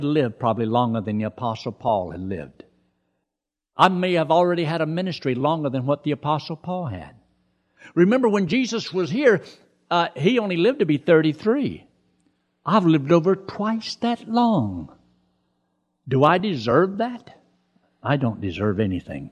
lived probably longer than the Apostle Paul had lived. I may have already had a ministry longer than what the Apostle Paul had. Remember when Jesus was here, uh, he only lived to be 33. I've lived over twice that long. Do I deserve that? I don't deserve anything.